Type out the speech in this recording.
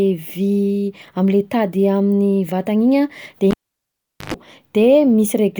vy amle tady amin'ny vatany iny an de de misy